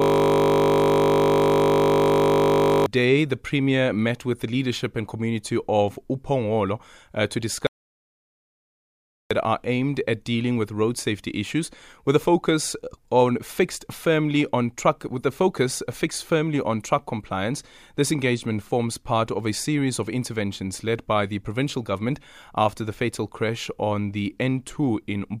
today, the Premier met with the leadership and community of uPhongolo uh, to discuss that are aimed at dealing with road safety issues with a focus on fixed firmly on truck with the focus fixed firmly on truck compliance. This engagement forms part of a series of interventions led by the provincial government after the fatal crash on the N2 in